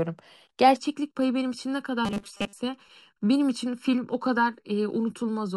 Gerçeklik payı benim için ne kadar yüksekse benim için film o kadar eee, unutulmaz